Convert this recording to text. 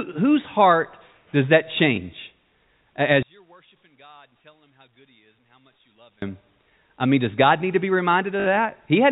whose heart does that change? as you're worshiping God and telling Him how good He is and how much you love Him, I mean, does God need to be reminded of that? He hadn't